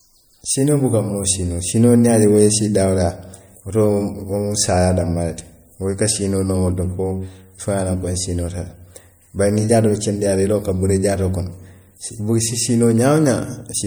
Siinoo buka moo sii noo, siinoo niŋ i ye a je wo ye i sii daa woo daa, woto wo mu saayaa danmaa le ti, wo i ka siinoo noo wo to fo a faŋo ye a loŋ ko n siinoota le, bari niŋ i jaatoo be kendeyaariŋ yeloo ka bori i jaatoo kono, i si siinoo ñaa woo ñaa,